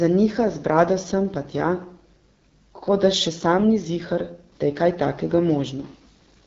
zaniha z brado sem pa tja, ko da še sam ni ziher, da je kaj takega možno.